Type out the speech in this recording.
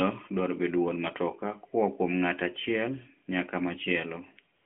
daro bedo wuon matoka koaa kuom ng'at achiel nyaka machielo.